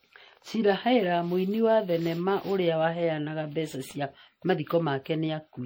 Shirley Hellyar, mũini wa thenema ũrĩa waheanaga mbeca cia mathiko make, nĩ akuire